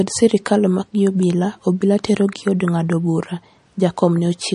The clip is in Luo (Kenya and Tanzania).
sirikal omaki gi obila, obila tero gi e od ng'ado bura,"Jakom ne ochiwo